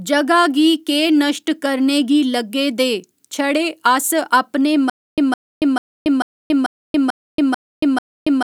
जगह गी के नश्ट करने गी लग्गे दे छड़े अस अपने